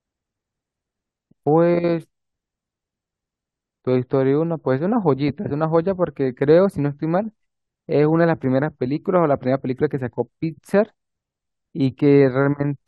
Pues Toy Story uno, pues es una joyita, es una joya porque creo, si no estoy mal, es una de las primeras películas o la primera película que sacó Pixar y que realmente